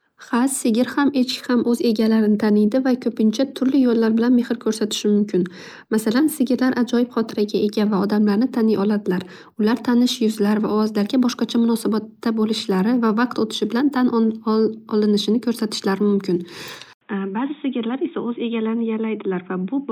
Ha sigir ham echki ham o'z egalarini taniydi va ko'pincha turli yo'llar bilan mehr ko'rsatishi mumkin. Masalan sigirlar ajoyib xotiraga ega va odamlarni taniy oladilar. Ular tanish yuzlar va ovozlarga boshqacha munosabatda bo'lishlari va vaqt o'tishi bilan tan olinishini ko'rsatishlari mumkin. Ba'zi sigirlar esa o'z egalarini yalaydilar va bu